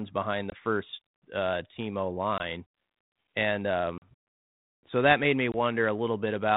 behind the first uh, team O line, and um, so that made me wonder a little bit about